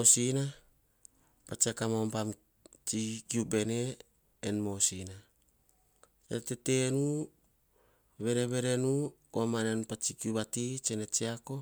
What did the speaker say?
vamosina. Pah tsiako oh bam kiu pene en mosina. Verevere kah komanai pah tsikiu tsene tsiako.